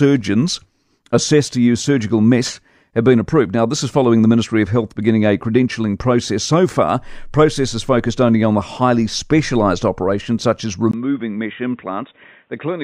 surgeons assessed to use surgical mesh have been approved. Now, this is following the Ministry of Health beginning a credentialing process. So far, process is focused only on the highly specialised operations, such as removing mesh implants. The